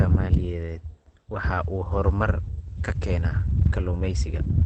maaliyadeed waxa uu horumar ka keenaa kalluumaysiga.